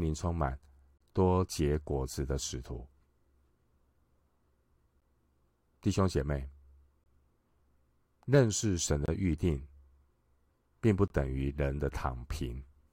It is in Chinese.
灵充满、多结果子的使徒。弟兄姐妹，认识神的预定，并不等于人的躺平。